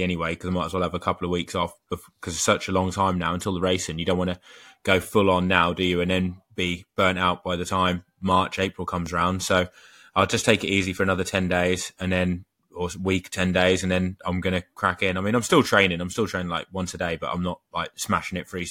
anyway because I might as well have a couple of weeks off because it's such a long time now until the racing. You don't want to go full on now, do you? And then be burnt out by the time March, April comes around. So I'll just take it easy for another ten days, and then or week, 10 days, and then I'm going to crack in. I mean, I'm still training. I'm still training like once a day, but I'm not like smashing it three